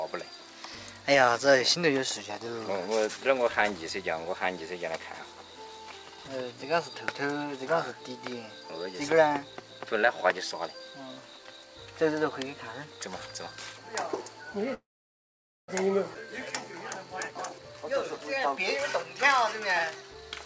不来。哎呀，这心头有事间都。我我今儿我喊聂水江，我喊聂水江来看下。呃，这个是头头，这个是底底，这个呢？不，来画就耍嘞。嗯。走走走，回去看看。走嘛，走嘛。你那边有没有？有，这边有洞天啊，这边。